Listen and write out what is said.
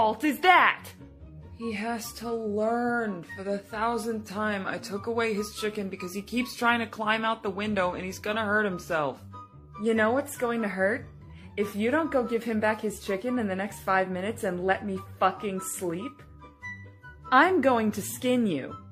fault is that? He has to learn. For the thousandth time, I took away his chicken because he keeps trying to climb out the window and he's gonna hurt himself. You know what's going to hurt? If you don't go give him back his chicken in the next five minutes and let me fucking sleep, I'm going to skin you.